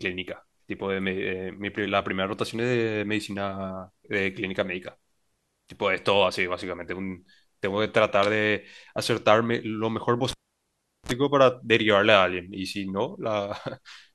clínica. Tipo, de, me- de mi, pri- la primera rotación es de medicina, de clínica médica. Tipo, es todo así, básicamente. Un, tengo que tratar de acertarme lo mejor posible diagnóstico para derivarle a alguien. Y si no, la